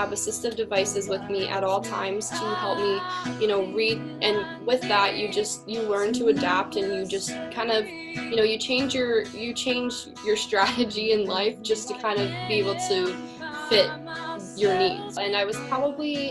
assistive devices with me at all times to help me, you know, read. And with that, you just you learn to adapt, and you just kind of, you know, you change your you change your strategy in life just to kind of be able to fit your needs. And I was probably